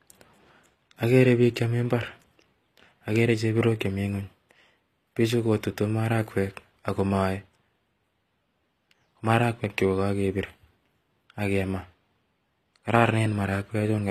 Ageree piik chemii mbar pichu kotutu marakwek chemii mbar akomae marakweek chuu KO kakepir akemaaa Karanen marakwek